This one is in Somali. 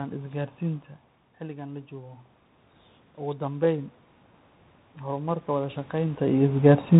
isgaarsiinta xilligan la joogo. Ugu dambayn, horumarka wada shaqeynta iyo isgaarsiintu